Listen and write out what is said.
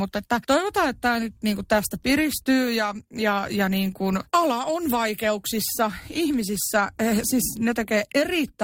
Mutta että toivotaan, että tämä nyt niin kuin tästä piristyy ja, ja, ja niin kuin ala on vaikeuksissa ihmisissä. Eh, siis ne tekee erittäin